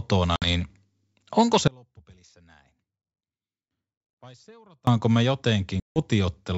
kotona, niin onko se seurataanko me jotenkin kotiotteluita